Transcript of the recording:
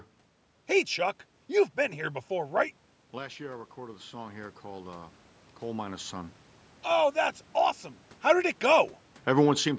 Hey, Chuck. You've been here before, right? Last year I recorded a song here called uh, Coal Miner's Son. Oh, that's awesome. How did it go? Everyone seemed